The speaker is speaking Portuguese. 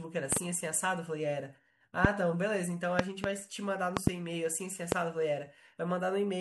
era assim, assim, assado. Eu falei, era. Ah, então, beleza, então a gente vai te mandar no seu e-mail assim, assim, assado. Eu falei, era. Vai mandar no